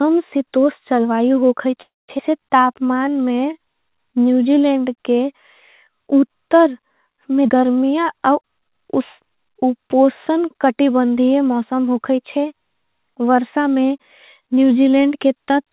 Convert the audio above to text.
सम्सितोस चलवायू होगा जिसे तापमान में न्यूजीलेंड के उतर में। गर्मिया और उपोशन कटी बंधिये मौसम। होगा है जिसे वरसा में न्यूजीलेंड के